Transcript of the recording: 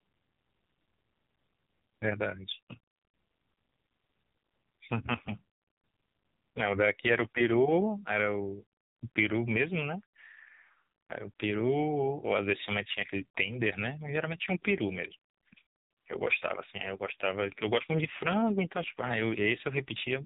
Verdade. Não, o daqui era o peru, era o o peru mesmo, né? Era o peru, ou às vezes tinha tinha aquele tender, né? Mas geralmente tinha um peru mesmo. Eu gostava, assim, aí eu gostava, porque eu gosto muito de frango, então, tipo, ah, eu, esse eu repetia